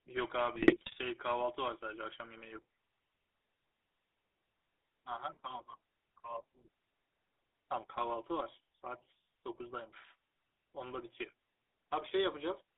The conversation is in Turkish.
Yok abi şey kahvaltı var sadece akşam yemeği yok. Aha tamam tamam. Kahvaltı. Tamam kahvaltı var. Saat dokuzdaymış Onda bitiyor. Abi şey yapacağız.